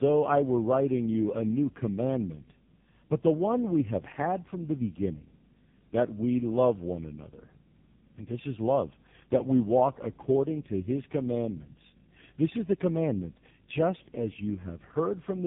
though I were writing you a new commandment, but the one we have had from the beginning, that we love one another. And this is love, that we walk according to his commandments. This is the commandment, just as you have heard from the